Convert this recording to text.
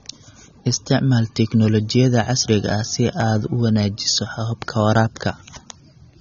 Isticmaal tignoolajiyada casriga ah si aad u wanaajiso hababka waraabka.